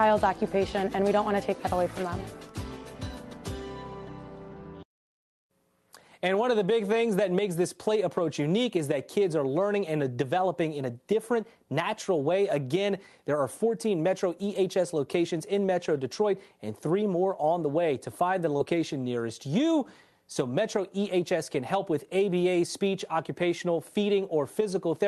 child's occupation, and we don't want to take that away from them. And one of the big things that makes this play approach unique is that kids are learning and developing in a different, natural way. Again, there are 14 Metro EHS locations in Metro Detroit and three more on the way. To find the location nearest you, so Metro EHS can help with ABA, speech, occupational, feeding, or physical